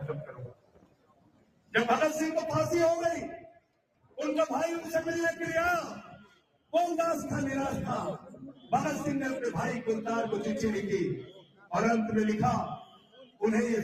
खत्म करूंगा जब भगत सिंह को फांसी हो गई उनका भाई उनसे मिलने के लिए वो उदास था निराश था भगत सिंह ने अपने भाई गुलतार को चिट्ठी लिखी और अंत में लिखा उन्हें ये